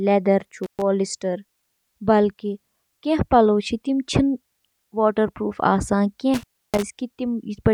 پلو چھِ